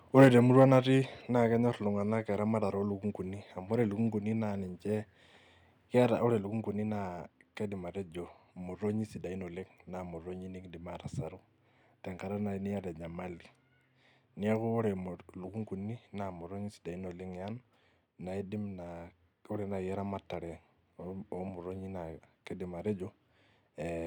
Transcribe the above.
Ore temurua natii naa kenyorr iltung'anak eramatare olukunguni amu ore ilukunguni naa ninche keeta ore ilukunguni naa kaidim atejo imotonyi sidain oleng naa imotonyi nikindim atasaru tenkata naai niyata enyamali niaku ore imo ilukunguni naa imotonyi sidain oleng eang naidim naa ore naai eramatare oh omotonyi naa kaidim atejo eh